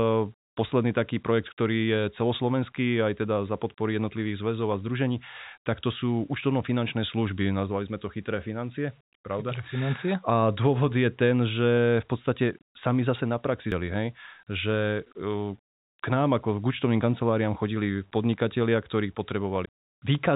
posledný taký projekt, ktorý je celoslovenský, aj teda za podpory jednotlivých zväzov a združení, tak to sú účtovno finančné služby. Nazvali sme to chytré financie, pravda? Chytré financie. A dôvod je ten, že v podstate sami zase na praxi videli, hej? že e, k nám ako k účtovným kanceláriám chodili podnikatelia, ktorí potrebovali